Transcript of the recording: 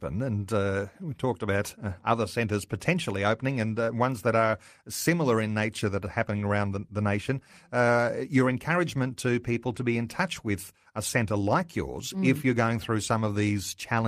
and uh, we talked about uh, other centres potentially opening and uh, ones that are similar in nature that are happening around the, the nation. Uh, your encouragement to people to be in touch with a centre like yours mm. if you're going through some of these